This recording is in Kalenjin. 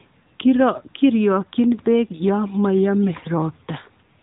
Kirokyin beek yon moyome ropta.